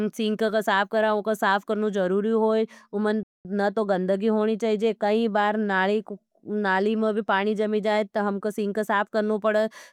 सिंक साप करना ज़रूरी होई न तो गंदगी होनी चाही ज। कई बार नाली में भी पानी जमी जाये तो हमको सिंक साप करनो पड़ा